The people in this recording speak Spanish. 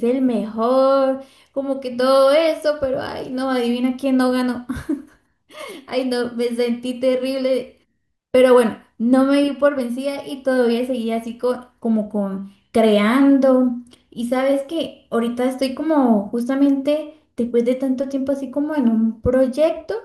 el mejor, como que todo eso, pero ay no, adivina quién no ganó, ay no, me sentí terrible, pero bueno, no me di por vencida y todavía seguía así co- como con creando. Y sabes que ahorita estoy como justamente después de tanto tiempo así como en un proyecto.